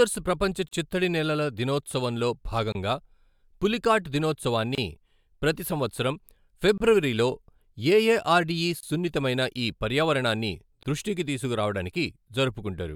ప్రపంచ చిత్తడి నేలల దినోత్సవంలో భాగంగా పులికాట్ దినోత్సవాన్ని ప్రతి సంవత్సరం ఫిబ్రవరిలో ఏఏఆర్డిఈ సున్నితమైన ఈ పర్యావరణాన్ని దృష్టికి తీసుకురావడానికి జరుపుకుంటారు.